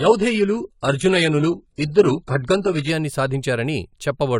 యౌధేయులు, అర్జునయనులు ఇద్దరూ ఖడ్గంతో విజయాన్ని సాధించారని చెప్పబడుతుంది.